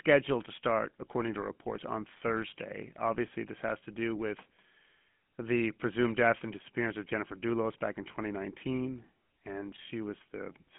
scheduled to start, according to reports, on Thursday. Obviously, this has to do with the presumed death and disappearance of Jennifer Dulos back in 2019. And she was the